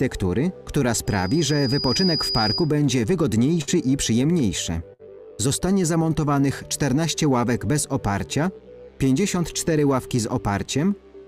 architektury, która sprawi, że wypoczynek w parku będzie wygodniejszy i przyjemniejszy zostanie zamontowanych 14 ławek bez oparcia, 54 ławki z oparciem,